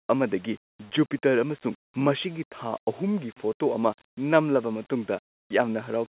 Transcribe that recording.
ꯑꯃꯗꯒꯤ ꯖꯨꯄꯤꯇꯔ ꯑꯃꯁꯨꯡ ꯃꯁꯤꯒꯤ ꯊꯥ ꯑꯍꯨꯝꯒꯤ ꯐꯣꯇꯣ ꯑꯃ ꯅꯝꯂꯕ ꯃꯇꯨꯡꯗ ꯌꯥꯝꯅ ꯍꯔꯥꯎꯈꯤ